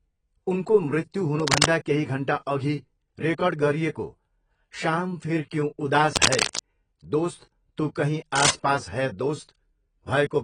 उनको मृत्यु हुनुभन्दा केही घन्टा अघि रेकर्ड गरिएको 'शाम फिर क्यूँ उदास है दोस्त तू कहीँ आस पास है दोस्त' भएको